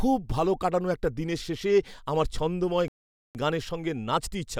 খুব ভালো কাটানো একটা দিনের শেষে আমার ছন্দোময় গানের সঙ্গে নাচতে ইচ্ছে